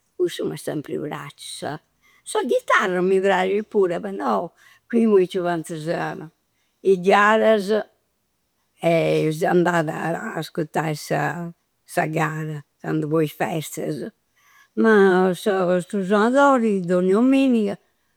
Cussu m'è sempri praccia. Sa chittarra mi prasci pura, però primu chi ci fuantasa i diarasa e seu andada a ascuttai sa gara, candu po i festasa. Ma sa. Su soiadori dogna omminga